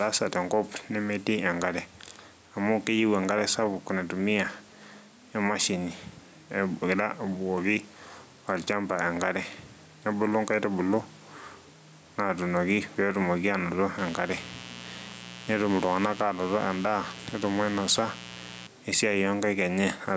ataasa tenkop nemetii enkare amu keyieu enkare sapik naitumiyia emashini egira abukoki orchamba enkare nebulu inkaitubulu natunoki petumoki anoto enkare netum iltung'anak anoto endaa netum ainosa esiai onkaik enye